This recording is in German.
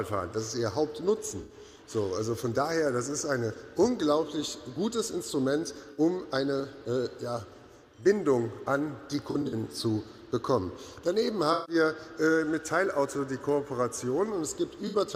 fahren. Das ist ihr Hauptnutzen. So, also von daher, das ist ein unglaublich gutes Instrument, um eine äh, ja, Bindung an die Kundin zu bekommen. Daneben haben wir äh, mit Teilauto die Kooperation und es gibt über